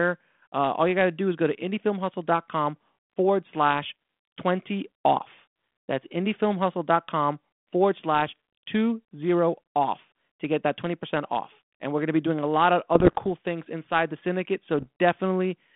Uh, all you got to do is go to indiefilmhustle.com forward slash 20 off. That's indiefilmhustle.com forward slash 20OFF to get that 20% off. And we're going to be doing a lot of other cool things inside the syndicate, so definitely